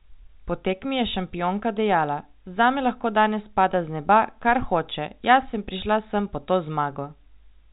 Po tekmi je šampionka dejala: 'Zame lahko danes pada z neba, kar hoče, jaz sem prišla sem po to zmago.